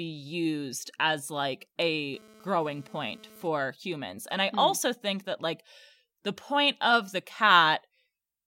used as like a growing point for humans and i mm. also think that like the point of the cat